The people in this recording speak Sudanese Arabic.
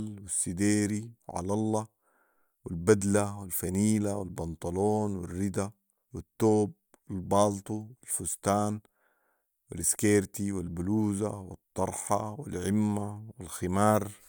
و السديري و علي الله والبدله و الفنيله والبنطلون و الردا والتوب والبالطو والفستان والاسكيرتي والبلوزه والطرحه والعمه والخمار